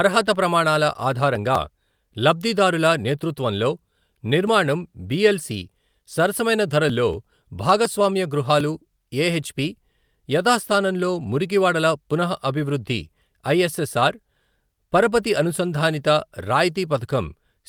అర్హత ప్రమాణాల ఆధారంగా లబ్ధిదారుల నేతృత్వంలో నిర్మాణం బిఎల్సి, సరసమైన ధరల్లో భాగస్వామ్య గృహాలు ఎహెచ్పి, యధాస్థానంలో మురికివాడల పునఃఅభివృద్ధి ఐఎస్ఎస్ఆర్, పరపతి అనుసంధానిత రాయితీ పథకం